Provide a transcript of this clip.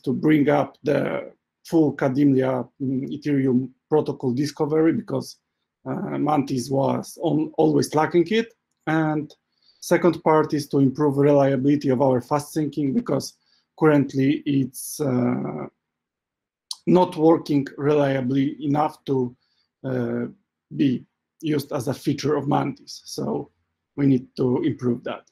to bring up the full Kademlia mm, Ethereum protocol discovery because uh, Mantis was on, always lacking it. And second part is to improve reliability of our fast syncing because currently it's uh, not working reliably enough to uh, be used as a feature of Mantis. So we need to improve that.